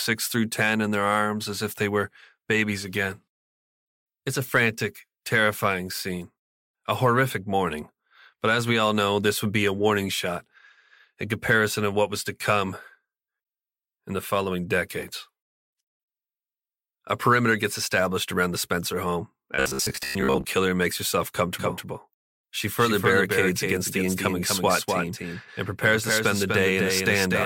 6 through 10 in their arms as if they were babies again. It's a frantic, terrifying scene, a horrific morning, but as we all know, this would be a warning shot in comparison of what was to come in the following decades. A perimeter gets established around the Spencer home as the 16 year old killer makes herself comfortable. She further barricades against the incoming SWAT team and prepares to spend the day in a standoff,